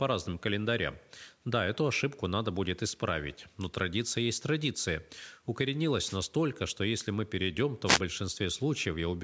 разным календарям. Да, эту ошибку надо будет исправить, но традиция есть традиция. Укоренилась настолько, что если мы перейдем, то в большинстве случаев, я